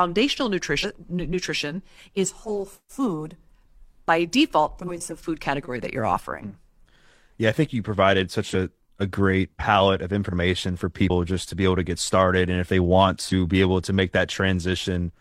foundational nutrition nutrition is whole food by default from choice of food category that you're offering. Mm. Yeah, I think you provided such a a great palette of information for people just to be able to get started and if they want to be able to make that transition